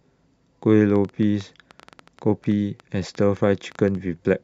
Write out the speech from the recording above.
Kuih Lopes Kopi and Stir Fry Chicken with Black